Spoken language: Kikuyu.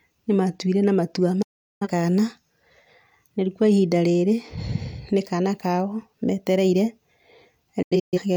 nĩmatuire na matua ma kana, na rĩu kwa ihinda rĩrĩ nĩ kana kao metereire rĩrĩa